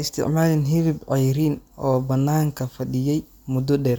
isticmaalin hilib cayriin oo bannaanka fadhiyay muddo dheer.